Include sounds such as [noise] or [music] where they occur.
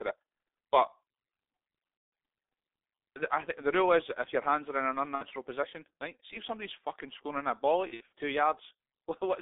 at it. But I think the rule is if your hands are in an unnatural position, right? See if somebody's fucking scoring a ball at you for two yards. [laughs] What's